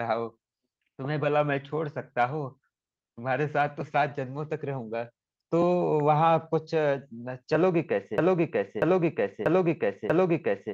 रहा हूँ तुम्हें भला मैं छोड़ सकता हूँ तुम्हारे साथ तो सात जन्मों तक रहूंगा तो वहां कुछ अ, न- चलोगे कैसे